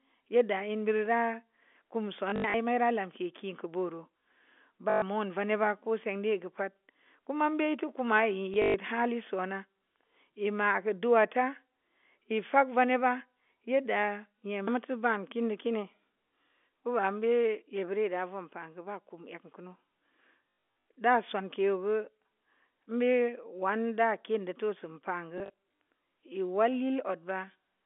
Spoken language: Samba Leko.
yedda əm buri rə kum sone’ ai mara lanke’ ku kubu reu ba me'n vaneb ba ko se'nde’ gə pa'at koma be’ tuku koma e’ yebi hali sonna e’ ma du'a ta e’ fa'ak vaneb ba yedda nyem ma to bano kini kine’ o’ wam be’ ye burii rə vom pa gə ba kum-ek kunu da sonke’ gə mbe'e wan da kin do'o to so'on pa gə yu wallil odd ba.